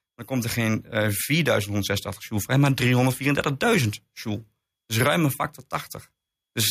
dan komt er geen uh, eh, 4186 joule vrij, maar 334.000 joule. Dus ruim een factor 80. Dus